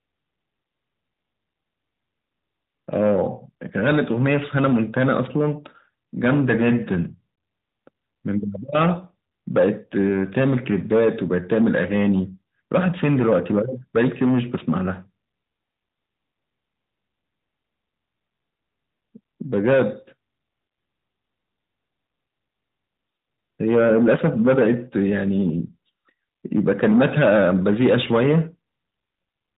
اه غنت أغنية في هانا مونتانا أصلا جامدة جدا من بعدها بقت آه، تعمل كليبات وبقت تعمل أغاني راحت فين دلوقتي بقى بقالي كتير مش بسمع لها بجد هي للأسف بدأت يعني يبقى كلماتها بذيئة شوية